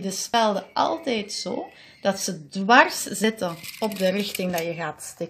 de spelden altijd zo dat ze dwars zitten op de richting dat je gaat stikken.